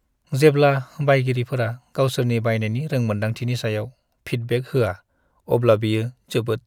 जेब्ला बायगिरिफोरा गावसोरनि बायनायनि रोंमोनदांथिनि सायाव फिडबेक होआ अब्ला बियो जोबोद